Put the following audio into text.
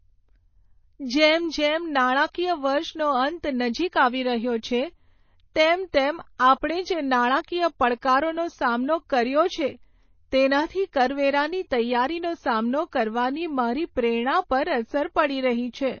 જેમ જેમ નાણાકીય વર્ષનો અંત નજીક આવી રહ્યો છે તેમ તેમ આપણે જે નાણાકીય પડકારોનો સામનો કર્યો છે તેનાથી કરવેરાની તૈયારીનો સામનો કરવાની મારી પ્રેરણા પર અસર પડી રહી છે.